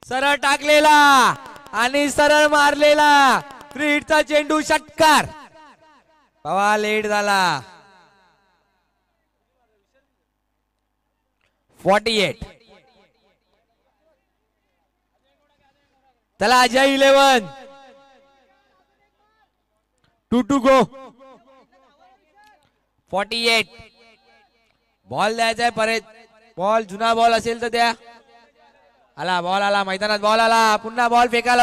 सरळ टाकलेला आणि सरळ मारलेला फ्री हिटचा चेंडू षटकार पवा लेट झाला फॉर्टी एट चला Ajay eleven two to go forty eight ball द्यायचा आहे परत बॉल जुना बॉल असेल तर द्या आला बॉल आला मैदानात बॉल आला पुन्हा बॉल फेका